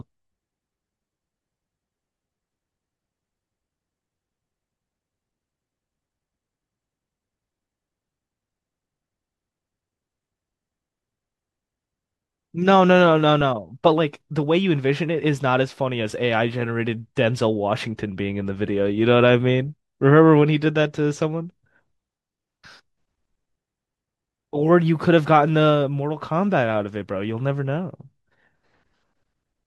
No, no, no, no, no. But like the way you envision it is not as funny as AI generated Denzel Washington being in the video. You know what I mean? Remember when he did that to someone? Or you could have gotten a Mortal Kombat out of it, bro. You'll never know.